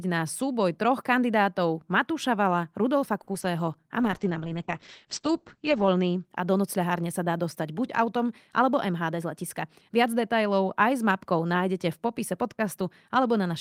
na súboj troch kandidátov Matúša Vala, Rudolfa Kuseho a Martina Mlineka. Vstup je voľný a do nocľahárne sa dá dostať buď autom alebo MHD z letiska. Viac detajlov aj s mapkou nájdete v popise podcastu alebo na